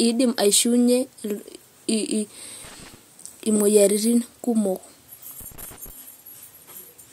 iidim aishiunyie imoyiaritin kumok.